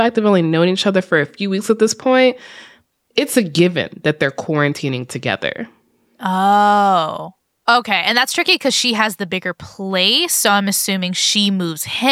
fact they've only known each other for a few weeks at this point, it's a given that they're quarantining together. Oh. Okay, and that's tricky because she has the bigger place, so I'm assuming she moves